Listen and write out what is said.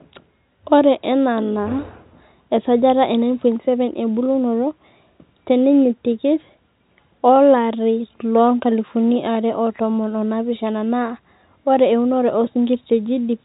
Ore ena naa esajata e 9.7 ebulunoto tenintinyik o olari loo nkalifuni are o tomon o naapishana naa ore eunore oosnkir te GDP